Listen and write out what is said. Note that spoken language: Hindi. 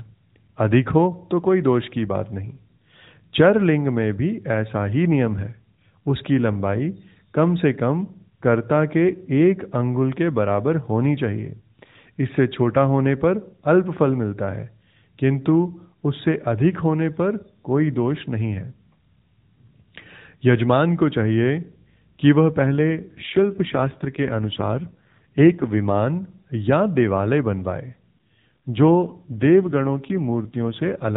अधिक हो तो कोई दोष की बात नहीं चर लिंग में भी ऐसा ही नियम है उसकी लंबाई कम से कम कर्ता के एक अंगुल के बराबर होनी चाहिए इससे छोटा होने पर अल्प फल मिलता है किंतु उससे अधिक होने पर कोई दोष नहीं है यजमान को चाहिए कि वह पहले शिल्प शास्त्र के अनुसार एक विमान या देवालय बनवाए जो देवगणों की मूर्तियों से